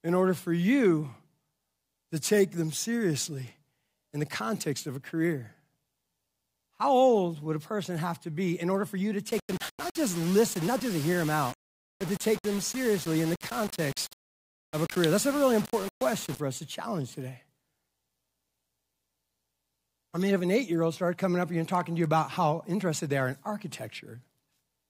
in order for you to take them seriously in the context of a career. How old would a person have to be in order for you to take them, not just listen, not just hear them out, but to take them seriously in the context of a career? That's a really important question for us to challenge today. I mean, if an eight year old started coming up here and talking to you about how interested they are in architecture,